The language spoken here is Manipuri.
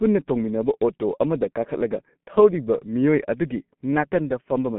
ꯄꯨꯟꯅ ꯇꯣꯡꯃꯤꯟꯅꯕ ꯑꯣꯇꯣ ꯑꯃꯗ ꯀꯥꯈꯠꯂꯒ ꯊꯧꯔꯤꯕ ꯃꯤꯑꯣꯏ ꯑꯗꯨꯒꯤ ꯅꯥꯀꯟꯗ ꯐꯝꯕ